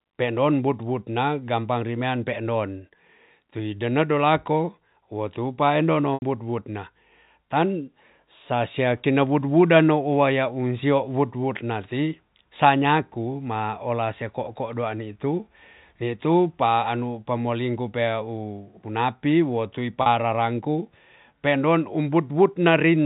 peendon wud wud na gampang rimean peendon. tui denedolako wo tu paendon nom wud wud na tan sa sya kine wud wuddan no u waya u sio wud wud na ti sa nyaku ma ola se ko'ko doan nitu- ni tu pa anu pamelingku pe u- u napi woi tu pararanku peendon um wud wud na